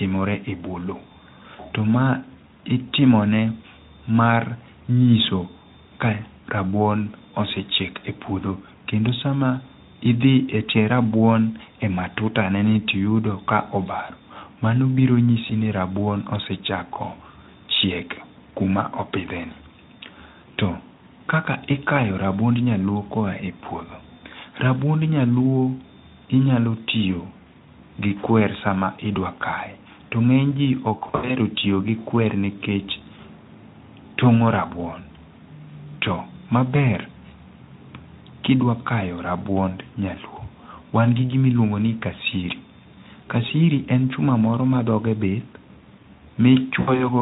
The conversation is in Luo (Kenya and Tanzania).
osetomore e bwo lowo to maa itimone mar nyiso ka rabuon osechiek e puodho kendo sama idhi e tie rabuon e matutane ni to iyudo ka obaro manobiro nyisi ni rabuon osechiek kuma opitheni to kaka ikayo rabuond nyaluo ka oyae puodho, rabuond nyaluo inyalo tiyo gi kweru sama idwa kaye to nge'ny ji okoero tiyo gi kweru nikech twomo rabuon to maber ka idwa kayo rabuond nyaluo wan gi gima iluongo ni kasiri, kasiri en chuma moro ma dhoge bith michuoyogo